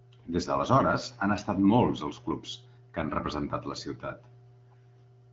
Des d'aleshores han estat molts els clubs que han representat la ciutat.